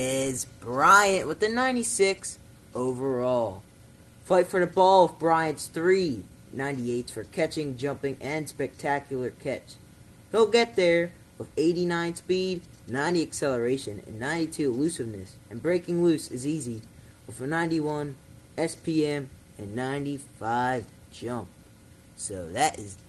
Dez Bryant with the 96 overall. Fight for the ball of Bryant's three. for catching, jumping, and spectacular catch. He'll get there with 89 speed, 90 acceleration, and 92 elusiveness, and breaking loose is easy with a 91 SPM and 95 jump. So that is